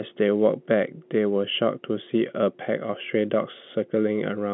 as they walked back they were shocked to see A pack of stray dogs circling around